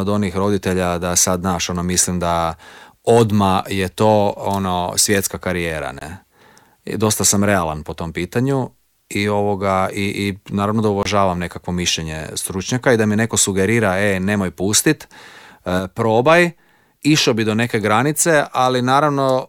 od onih roditelja da sad, naš ono, mislim da odma je to ono svjetska karijera, ne? Dosta sam realan po tom pitanju i ovoga i, i naravno da uvažavam nekakvo mišljenje stručnjaka i da mi neko sugerira e nemoj pustit e, probaj išao bi do neke granice ali naravno